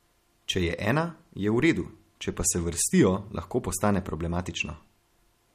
Če je ena, je v redu, če pa se vrstijo, lahko postane problematično.